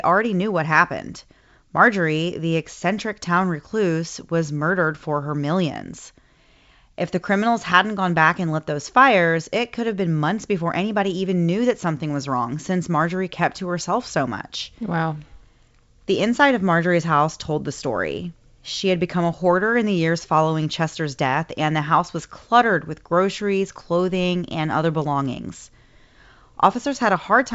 already knew what happened. Marjorie, the eccentric town recluse, was murdered for her millions. If the criminals hadn't gone back and lit those fires, it could have been months before anybody even knew that something was wrong, since Marjorie kept to herself so much. Wow. The inside of Marjorie's house told the story. She had become a hoarder in the years following Chester's death, and the house was cluttered with groceries, clothing, and other belongings officers had a hard